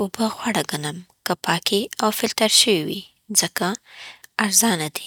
اوبه غوره ګڼم، که پاکې او فلتر شوې وي، ځکه: ارزانه دي